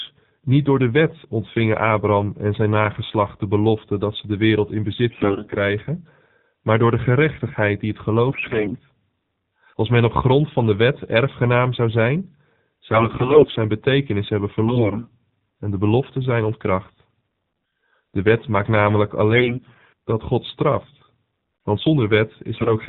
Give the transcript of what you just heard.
niet door de wet ontvingen Abraham en zijn nageslacht de belofte dat ze de wereld in bezit zouden krijgen, maar door de gerechtigheid die het geloof schenkt. Als men op grond van de wet erfgenaam zou zijn, zou het geloof zijn betekenis hebben verloren en de belofte zijn ontkracht. De wet maakt namelijk alleen dat God straft, want zonder wet is er ook